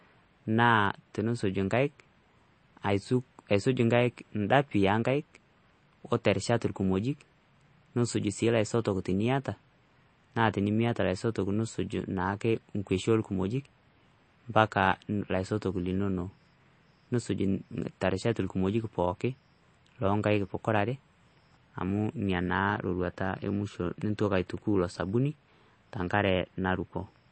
naa tenisuj inkaik aisuj indapi onkaik oterishat ilkimojik nisuj sii loisotok eniata naa tenimiata loisotok nisuj naake inkoshi olkimojik mpaka laisotok linonok nisuj terishat ilkimojik pookin lonkaik pokirare amu naa roruata emwisho nintoki aituku ilo sabuni tenkare naruko